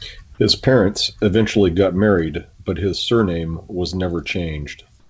His parents eventually got married but his surname was never changed.